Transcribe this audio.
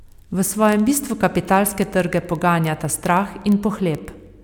V svojem bistvu kapitalske trge poganjata strah in pohlep.